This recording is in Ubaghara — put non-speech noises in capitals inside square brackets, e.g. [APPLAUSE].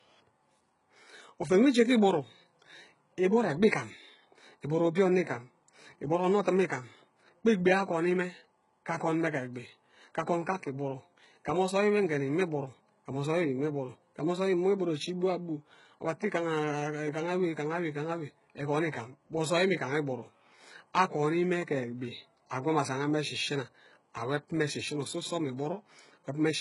nwo ije igburu igburu egbi igam igburu obie onne igam igburu onno odum igam gbe egbi akwani mme ka kwon mme ge egbi ku kwon ka ke igburu igam ozoi nwi ini ima igburu ozoi nwe ima igburu ozoi nwe ima ighura ushi gbua agbu [HESITATION] egon igam mme osai mme igaha igburu akwoni mme ghe egbi akwam ashiga mme shishina anib mme shishina isuso mme igburu anib mme